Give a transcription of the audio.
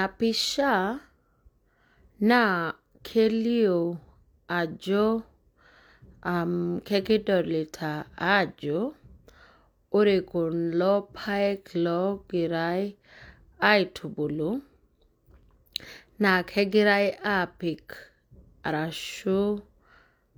tenapisha naa kelio ajo ore kulo paek loogirae aitubulu naa kegirae apik ashu